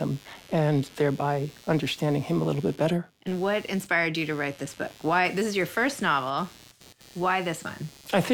him and thereby understanding him a little bit better. And what inspired you to write this book? Why this is your first novel why this one? I